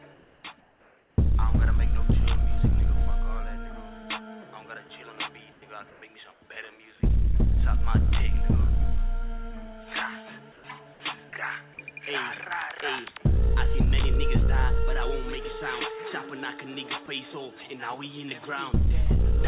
I don't gotta make no chill music, nigga. Fuck all that, nigga. I don't gotta chill on the beat, nigga. I can make me some better music. Suck my dick, nigga. Hey, I see many niggas die, but I won't make a sound. Chopping knock a nigga face off, and now we in the ground.